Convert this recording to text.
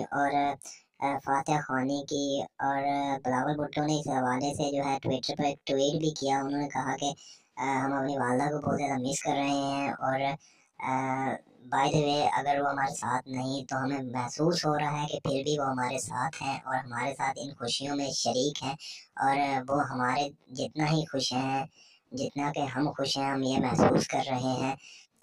اور فاتح خوانی کی اور بلاول بھٹو نے اس حوالے سے جو ہے ٹویٹر پر ایک ٹویٹ بھی کیا انہوں نے کہا کہ ہم اپنی والدہ کو بہت زیادہ مس کر رہے ہیں اور بائی دی وے اگر وہ ہمارے ساتھ نہیں تو ہمیں محسوس ہو رہا ہے کہ پھر بھی وہ ہمارے ساتھ ہیں اور ہمارے ساتھ ان خوشیوں میں شریک ہیں اور وہ ہمارے جتنا ہی خوش ہیں جتنا کہ ہم خوش ہیں ہم یہ محسوس کر رہے ہیں